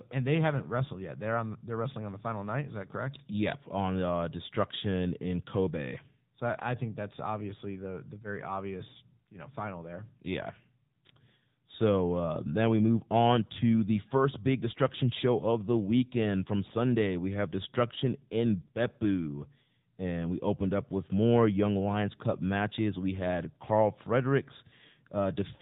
and, they haven't wrestled yet. They're on. They're wrestling on the final night. Is that correct? Yep, on uh, Destruction in Kobe. So I, I, think that's obviously the the very obvious you know final there. Yeah. So uh, then we move on to the first big Destruction show of the weekend from Sunday. We have Destruction in Beppu and we opened up with more Young Lions Cup matches. We had Carl Fredericks uh,